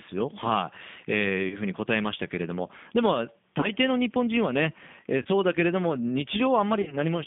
すよはい、えー、ふうに答えましたけれどもでも大抵の日本人はね、えそうだけれども日常はあんまり何も